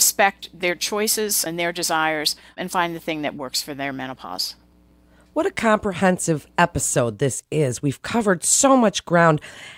respect their choices and their desires, and find the thing that works for their menopause. What a comprehensive episode this is. We've covered so much ground.